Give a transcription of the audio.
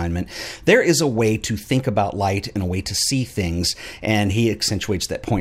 assignment, there is a way to think about light and a way to see things. And he accentuates that point